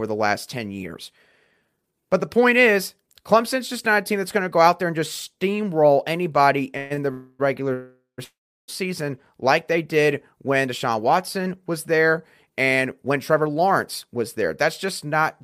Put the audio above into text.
over the last 10 years. But the point is, Clemson's just not a team that's going to go out there and just steamroll anybody in the regular season like they did when Deshaun Watson was there and when Trevor Lawrence was there. That's just not